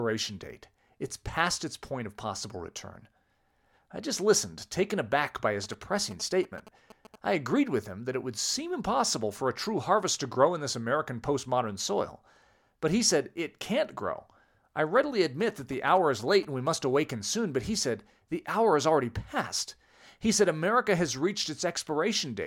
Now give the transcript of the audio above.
expiration date. It's past its point of possible return. I just listened, taken aback by his depressing statement. I agreed with him that it would seem impossible for a true harvest to grow in this American postmodern soil. But he said, It can't grow. I readily admit that the hour is late and we must awaken soon, but he said, The hour has already passed. He said, America has reached its expiration date.